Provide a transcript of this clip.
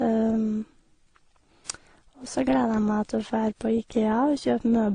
Og så gleder jeg meg til å fær på IKEA og kjøpe